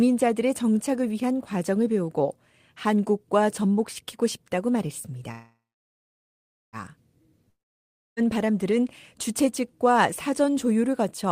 이민자들의 정착을 위한 과정을 배우고 한국과 접목시키고 싶다고 말했습니다. 이런 바람들은 주최 측과 사전 조율을 거쳐